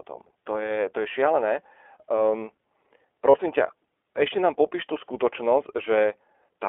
To mm. je, to je šialené. Um, prosím ťa, ešte nám popíš tú skutočnosť, že tam